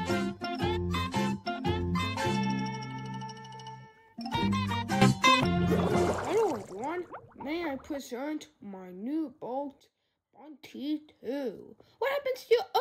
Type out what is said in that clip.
concerned my new boat, Bunty, too. What happened to your